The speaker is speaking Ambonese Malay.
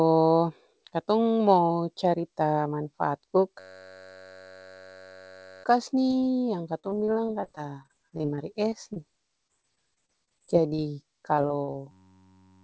Kalu katong mo carita manfat kulkas. Kulkas nih yang katong bilang kata lemari es nih. Jadi kalu